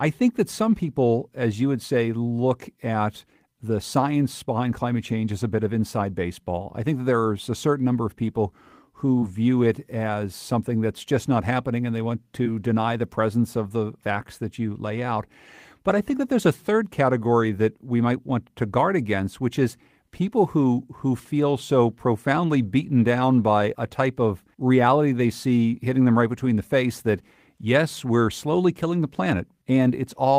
I think that some people, as you would say, look at the science behind climate change is a bit of inside baseball. I think that there's a certain number of people who view it as something that's just not happening and they want to deny the presence of the facts that you lay out. But I think that there's a third category that we might want to guard against, which is people who who feel so profoundly beaten down by a type of reality they see hitting them right between the face that yes, we're slowly killing the planet and it's all